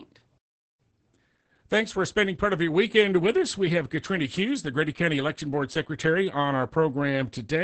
Thanks for spending part of your weekend with us. We have Katrina Hughes, the Grady County Election Board Secretary, on our program today.